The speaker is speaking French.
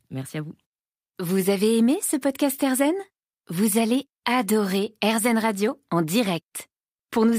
Merci à vous. Vous avez aimé ce podcast Erzen Vous allez adorer Erzen Radio en direct. Pour nous